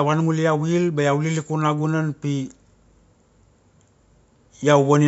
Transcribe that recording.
vana mulai iau il ba iau lilikun nagunan pi, iau vaninara